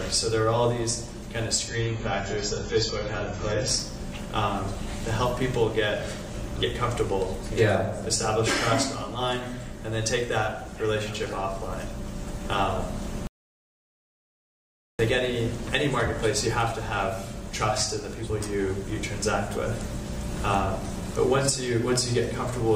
So there were all these kind of screening factors that Facebook had in place um, to help people get get comfortable, yeah. Know, establish trust online, and then take that relationship offline. Um, like any any marketplace, you have to have trust in the people you you transact with. Um, but once you once you get comfortable